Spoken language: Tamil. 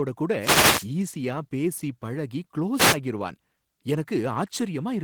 கூட ஈசியா பேசி பழகி குளோஸ் ஆகிருவான், எனக்கு ஆச்சரியமா